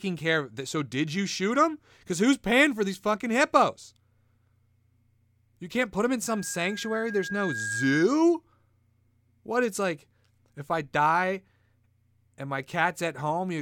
care of this so did you shoot them because who's paying for these fucking hippos you can't put them in some sanctuary there's no zoo what it's like if i die and my cat's at home you,